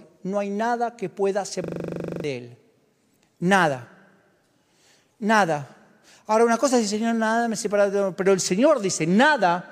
no hay nada que pueda separarte de Él. Nada. Nada. Ahora, una cosa dice, Señor, nada me separa de amor Pero el Señor dice, nada,